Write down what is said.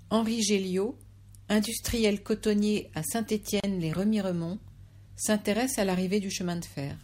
Henri Géliot, industriel cotonnier à Saint-Étienne-lès-Remiremont s'intéresse à l'arrivée du chemin de fer.